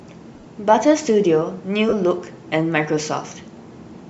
Butter Studio New Look and Microsoft